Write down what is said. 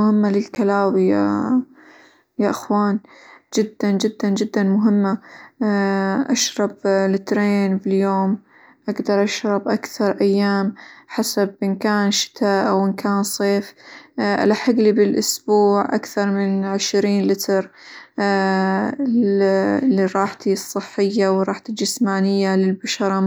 مهمة للكلاوي -يا- يا إخوان جدًا جدًا جدًا مهمة ، أشرب لترين باليوم، أقدر أشرب أكثر أيام حسب إن كان شتاء، أو إن كان صيف، ألحق لي بالأسبوع أكثر من عشرين لتر لراحتي الصحية، وراحتي الجسمانية، للبشرة